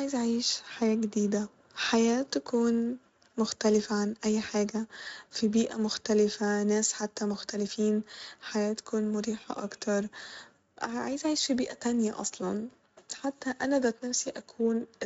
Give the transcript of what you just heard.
عايزه أعيش حياة جديدة حياة تكون مختلفة عن أي حاجة ف بيئة مختلفة ، ناس حتى مختلفين ، حياة تكون مريحة أكتر عايزه أعيش ف بيئة تانية اصلا ، حتى أنا ذات نفسي أكون